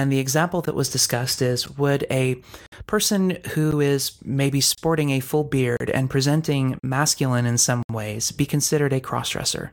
And the example that was discussed is would a person who is maybe sporting a full beard and presenting masculine in some ways be considered a crossdresser?